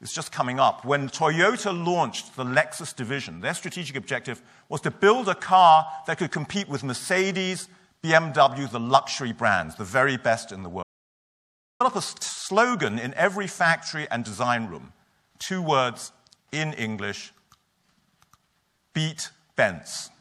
is just coming up. When Toyota launched the Lexus division, their strategic objective was to build a car that could compete with Mercedes, BMW, the luxury brands, the very best in the world. put up a slogan in every factory and design room. Two words in English beat Benz.